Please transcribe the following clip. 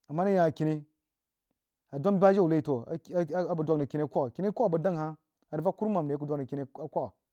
a mah rig yah akini a dwam bajeu wuh toh aki a bəg dwag kiu akwahh kini gwagha a bəg dan hah a rig vak kuruman ni a dwag nəng kini akwgha